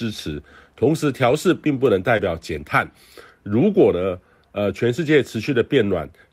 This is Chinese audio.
支持，同时调试并不能代表减碳。如果呢，呃，全世界持续的变暖，